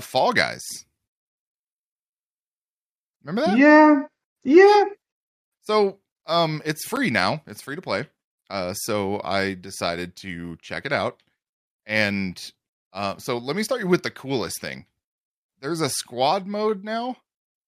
Fall Guys. Remember that? Yeah. Yeah. So um it's free now. It's free to play. Uh so I decided to check it out. And uh so let me start you with the coolest thing. There's a squad mode now.